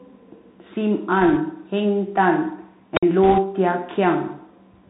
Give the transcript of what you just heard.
Sim Ann Henn Tan and Low Thia Khiang